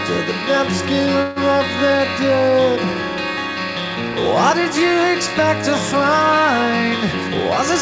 skin of the dead. What did you expect to find? Was it